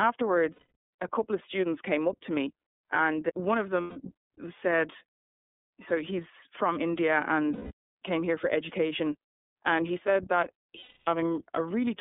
afterwards, a couple of students came up to me, and one of them said, So he's from India and came here for education. And he said that he having a really